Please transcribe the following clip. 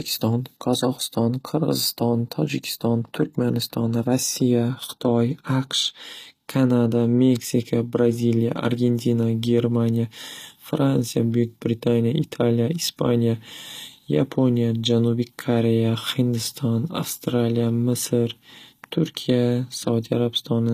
O'zbekiston, Qozog'iston, Qirg'iziston, Tojikiston, Turkmaniston, Rossiya, Xitoy, Aqsh, Kanada, Meksika, Braziliya, Argentina, Germaniya, Fransiya, Buyuk britaniya, Italiya, Ispaniya, Yaponiya, Janubiy koreya, Hindiston, Avstraliya, Misr, Turkiya, Saudiya arabistoni